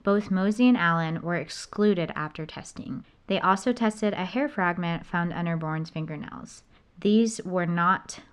Both Mozee and Allen were excluded after testing. They also tested a hair fragment found under Borns' fingernails. These were not